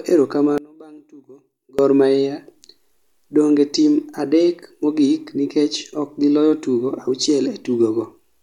erokamano bang' tugo gor mahia dong' e tim adek mogik nikech okgiloyo tugo auchiel e tuke go